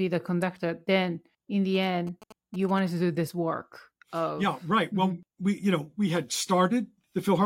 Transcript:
be the conductor? Then, in the end, you wanted to do this work. Of... Yeah, right. Well, mm-hmm. we, you know, we had started the